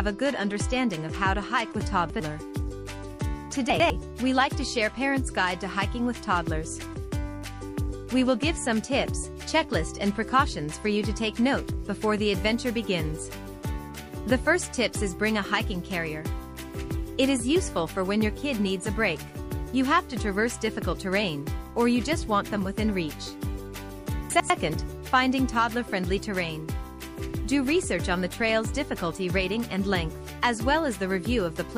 a good understanding of how to hike with a toddler. Today, we like to share Parents' Guide to Hiking with Toddlers. We will give some tips, checklist and precautions for you to take note before the adventure begins. The first tips is bring a hiking carrier. It is useful for when your kid needs a break you have to traverse difficult terrain, or you just want them within reach. Second, finding toddler-friendly terrain. Do research on the trail's difficulty rating and length, as well as the review of the